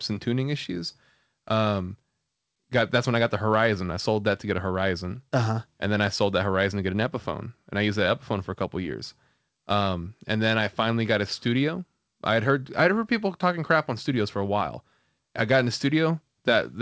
Gibson tuning issues. Um, got that's when I got the Horizon. I sold that to get a Horizon, uh-huh. and then I sold that Horizon to get an Epiphone, and I used that Epiphone for a couple years. Um, and then I finally got a studio. I had heard I'd heard people talking crap on studios for a while. I got in the studio that